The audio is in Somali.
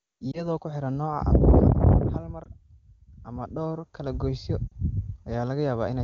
Iyadoo ku xiran nooca caabuqa, hal ama dhowr kala goysyo ayaa laga yaabaa inay